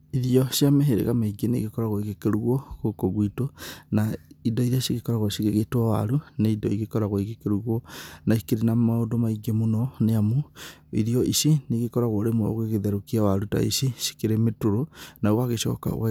Irio cia mĩhĩrĩga mĩingĩ nĩigĩkoragwo igĩkĩrugwo gũkũ gwitũ, na indo iria cikoragwo cigĩgĩtwo waru, nĩ indo igĩkoragwo igĩkĩrugwo na ikĩrĩ na maũndũ maingĩ mũno, nĩ amu irio ici nĩ igĩkoragwo rĩmwe ũgĩgĩthwerũkia waru ta ici cikĩrĩ mĩtũrũ, na ũgagĩcoka